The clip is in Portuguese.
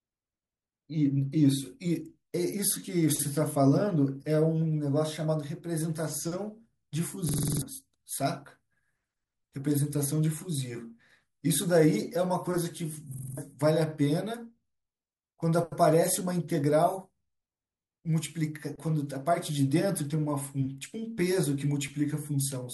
E, isso. E é isso que você está falando é um negócio chamado representação difusiva, saca? Representação difusiva. Isso daí é uma coisa que vai, vale a pena quando aparece uma integral multiplica, quando a parte de dentro tem uma, fun- tipo um peso que multiplica a função,